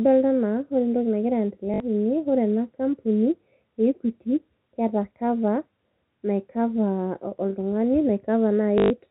kadolita anaa ore entoki nagira aendelea tene ,ore ena company e equity ,eeta cover nai cover oltungani . Nai cover nai